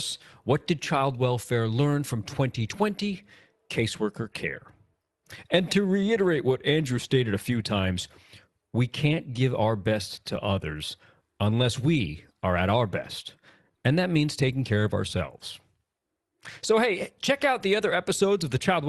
What Did Child Welfare Learn from 2020? Caseworker Care. And to reiterate what Andrew stated a few times, we can't give our best to others unless we are at our best. And that means taking care of ourselves. So, hey, check out the other episodes of the Child